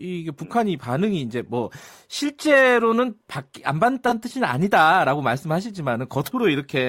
이게 북한이 반응이 이제 뭐 실제로는 받기 안 받다는 뜻은 아니다라고 말씀하시지만 겉으로 이렇게